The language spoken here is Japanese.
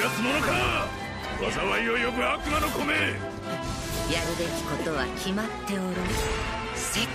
者か災いを呼ぶ悪魔の米やるべきことは決まっておろう世界